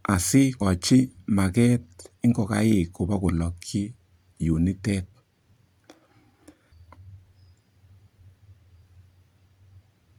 asikokochi maket ingokaik kopokolokchi yutet.